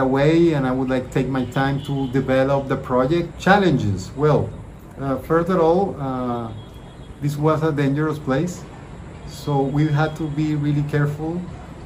away and i would like take my time to develop the project challenges well uh, first of all uh, this was a dangerous place so we had to be really careful